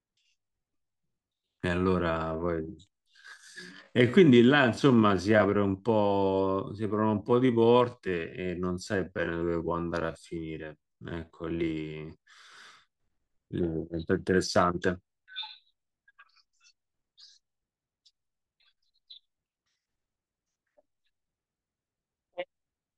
E allora poi... E quindi là, insomma, si apre un po', si aprono un po' di porte e non sai bene dove può andare a finire. Ecco, lì, lì è un po' interessante.